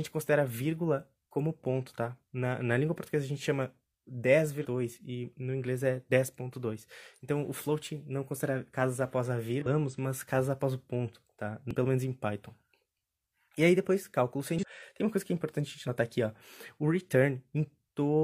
considera vírgula como ponto, tá? Na, na língua portuguesa a gente chama 10,2 e no inglês é 10,2. Então o float não considera casas após a vírgula, falamos, mas casas após o ponto, tá? Pelo menos em Python. E aí depois, cálculo sem Tem uma coisa que é importante a gente notar aqui, ó. O return em